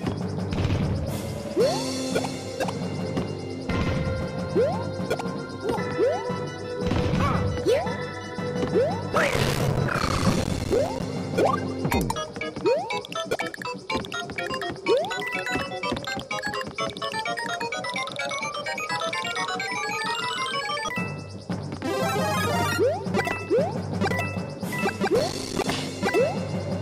Woo!